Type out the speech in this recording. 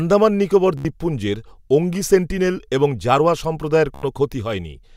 আন্দামান নিকোবর দ্বীপপুঞ্জের ওঙ্গি সেন্টিনেল, এবং জারোয়া সম্প্রদায়ের কোনও ক্ষতি হয়নি